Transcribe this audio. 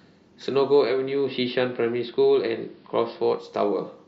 Senoko Avenue Xishan Primary School and Crockfords Tower